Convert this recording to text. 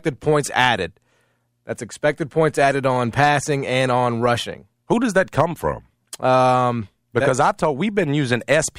points added. That's expected points added on passing and on rushing. Who does that come from? Um, because that, I've told we've been using SP